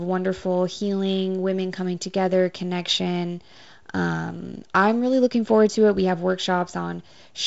wonderful healing, women coming together, connection. Um, I'm really looking forward to it. We have workshops on